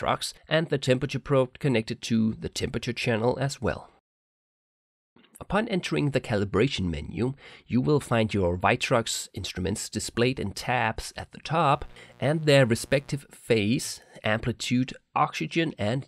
Witrox and the temperature probe connected to the temperature channel as well. Upon entering the calibration menu, you will find your Witrox instruments displayed in tabs at the top and their respective phase, amplitude, oxygen and